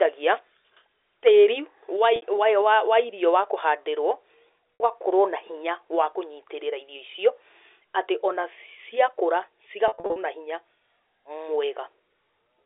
ĩteithagia tĩri wa irio wa kũhandĩrwo ũgakorwo na hinya wa kũnyitĩrĩra irio icio, atĩ ona ciakũra cigakorwo na hinya mwega